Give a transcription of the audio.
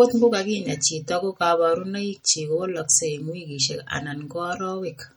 ko kakinya chito ko kaparunaik chik kowalaksei eng wikishek anan ko arawek